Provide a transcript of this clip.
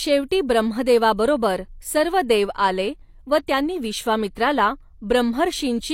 शेवटी ब्रह्मदेवाबरोबर सर्व देव आले व त्यांनी विश्वामित्राला ब्रह्मर्षींची